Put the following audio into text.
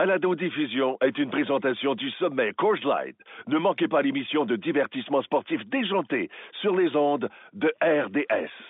balado-diffusion est une présentation du sommet Coors Ne manquez pas l'émission de divertissement sportif déjanté sur les ondes de RDS.